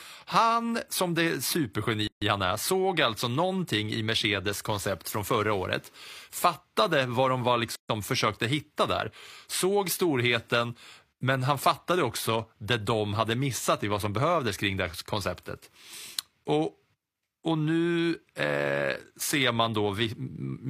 Han, som det supergeni han är, såg alltså någonting i Mercedes koncept från förra året, fattade vad de var liksom försökte hitta där, såg storheten, men han fattade också det de hade missat i vad som behövdes kring det här konceptet. Och och nu eh, ser man då vi,